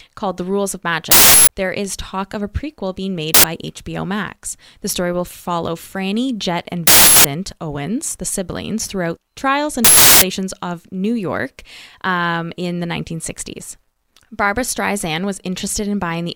called The Rules of Magic. There is talk of a prequel being made by HBO Max. The story will follow Franny, Jet, and Vincent Owens, the siblings, throughout trials and tribulations of New York um, in the 1960s. Barbra Streisand was interested in buying the